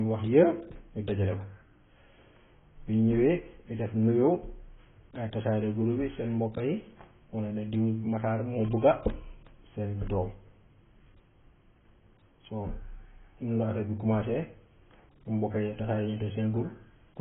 ñu wax yëpp ñu dajale ko, bi ñu ñëwee ñu def nuyoo, gaa yi taxaare guru bi seen mbokka yi wane ne diw matar moo bugga seen doom. So noonu la afeer bi commencer mbokka yi tasaare ñoom tam seen guru ku